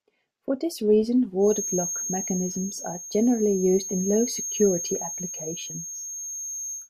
For this reason warded lock mechanisms are generally used in low security applications.